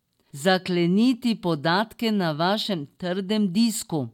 Zakleniti podatke na vašem trdem disku.